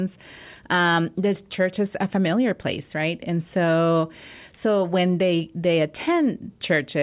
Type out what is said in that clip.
um, this church is a familiar place, right? And so, so when they they attend churches.